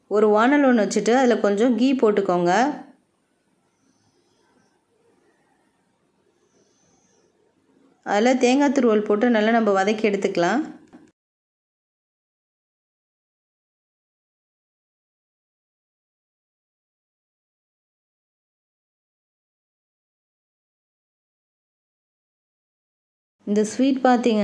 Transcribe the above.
ஒரு வானல் ஒன்று வச்சுட்டு அதில் கொஞ்சம் கீ போட்டுக்கோங்க அதில் தேங்காய் துருவல் போட்டு நல்லா நம்ம வதக்கி எடுத்துக்கலாம் இந்த ஸ்வீட் பார்த்தீங்கன்னாக்கா